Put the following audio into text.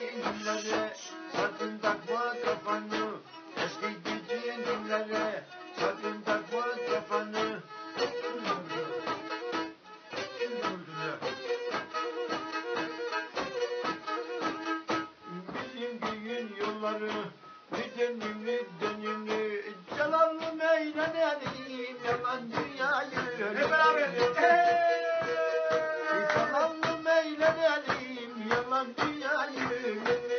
günlere Sakın takma kafanı Eski gidin günlere Sakın takma kafanı Bizim düğün yolları Nedenimli dönümlü Yalanlı meydana edeyim, yalan dünyayı Hep beraber. Hey!